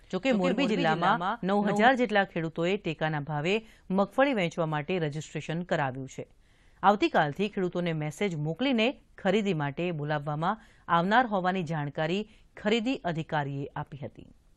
જોકે મોરબી જિલ્લામાં નવ હજાર જેટલા ખેડૂતોએ ટેકાના ભાવે મગફળી વેચવા માટે રજીસ્ટ્રેશન કરાવ્યું છે આવતીકાલથી ખેડૂતોને મેસેજ મોકલીને ખરીદી માટે બોલાવવામાં આવનાર હોવાની જાણકારી ખરીદી અધિકારીએ આપી હતી